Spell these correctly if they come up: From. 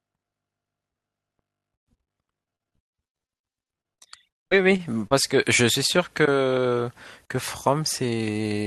Oui, oui, parce que je suis sûr que que From